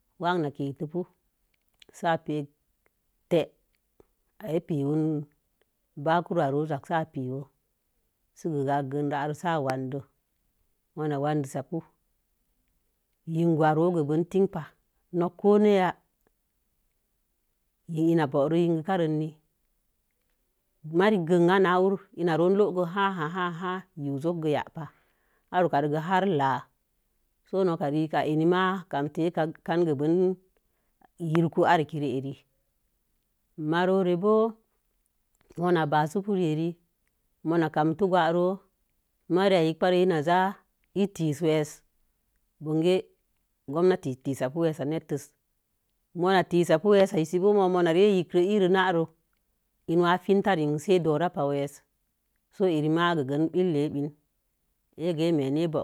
Wa'ak na getopu, sia'a pekikei a e’ piwing bakuro rezarse sə piwo'u bakuru a’ rzasə sə i ga a gan rairo sə i wande'u. mo̱o̱ wadenzapu, yinu kuwa rə tin pa. Nok ko ne ya yihi ina wurlo yinkirə ni marrii ganya na wuhur. Ina ru'u bo̱o̱lo hahar ha yin jogo'o ya pa sa'am har wuka'ro har la'a. Se nok riyik a lnima kam gəge bin kan yirku har kiru. marore mo̱o̱-mo̱o̱ na ba suko reherir mona na kamtu gwa'a ro marii yink ro i na za'a i tiisə weesə. Bon ke gonnati tisabu weesə natəsi mona tisabu wessə i sə bo̱o̱. mo̱o̱ ma re’ yikkuro bo̱o̱ iro hanro in wa finkiwa rein sə doraba weesə. So i rema billenin ayen kə a'am na a'ah go̱o̱